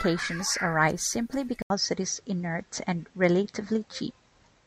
applications arise simply because it is inert and relatively cheap.